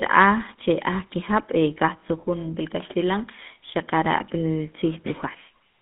ra'aj che aj kijab' qajtzujun pil kaxtilan xaqara' pil tziij Tujaal